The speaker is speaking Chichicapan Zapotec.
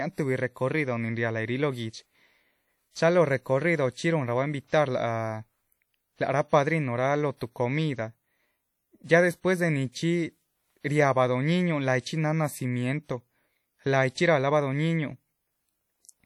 tuhbi recorrido nin riáha lahyi ríh lóho guidhxi chalóho recorridochxi. ruhunrabah invitar lác ha lác rah padrino lac rah lóho tuh comida ya despues de nichxí riáha bado´h ñíñuhun, láhachxi náha nacimiento, láhachxi rá láah bado´h ñiñúhun.